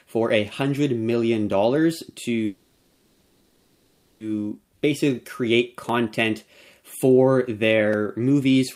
for a $100 million to basically create content for their movies, for their TV shows,